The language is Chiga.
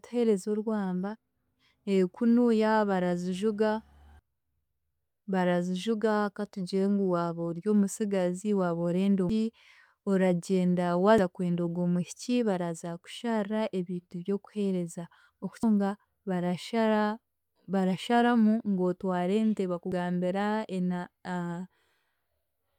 ziratuheereza orwamba, kunuuya barazijuga, barazijuga katugire ngu waaba ori omusigazi, waaba orenda oragyenda waaza kwenda ogwo mwishiki baraza kukusharira ebintu by'okuheereza okukira munonga barashara barasharamu ngu otware ente bakugambira ena-